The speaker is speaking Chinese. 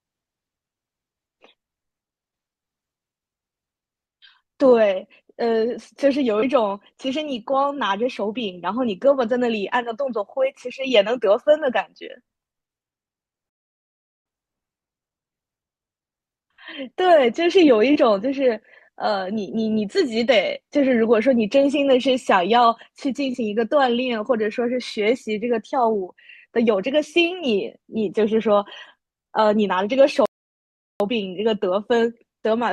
对。呃，就是有一种，其实你光拿着手柄，然后你胳膊在那里按照动作挥，其实也能得分的感觉。对，就是有一种，就是呃，你你你自己得，就是如果说你真心的是想要去进行一个锻炼，或者说是学习这个跳舞的，有这个心，你你就是说，呃，你拿着这个手柄，你这个得分得满